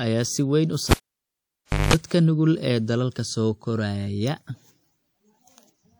ayaa si weyn u dadka nugul ee dalalka soo koraya.